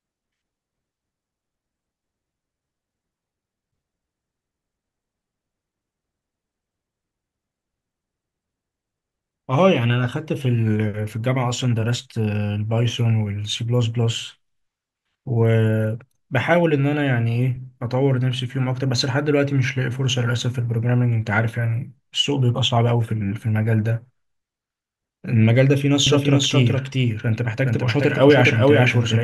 اه يعني انا اخدت في ال- في الجامعه اصلا درست آه، البايثون والسي بلس بلس وبحاول ان انا يعني ايه اطور نفسي فيهم اكتر بس لحد دلوقتي مش لاقي فرصه للاسف في البروجرامينج انت عارف يعني السوق بيبقى صعب قوي في ال- في المجال ده المجال ده فيه ناس شاطرة كتير فأنت محتاج تبقى شاطر قوي عشان تلاقي فرصة